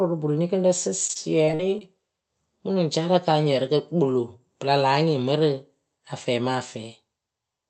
lɔ mɨ pa hɨŋ hɨŋ kanyɩŋ yaka wʊrʊ rɨ boronigɨŋɖǝ sɩsɩɛrɩ mɨ nuŋcaarǝ kanyɩŋ ǝrɨkǝ kpɨlo ya pɨ láa nyɩŋ mɨ rɨ afɛmafɛɛ